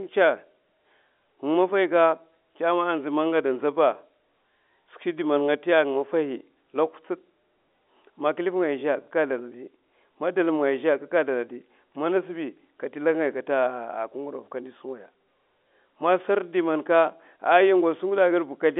chè? Nga maffay ka chaman a ndzi man nga da ndza ba, skwi man nga tiyaa nga maffay lak hutsit man klif ngaya a zhè kɗ kazlana adi, man dalang nga a zhè kɗ kazlana a di man azɓi kati lak ngaya kata, akɗ ngur mafa, ma sartɗ mana yè ngots skwi ngièè akɗ ba, kazlèh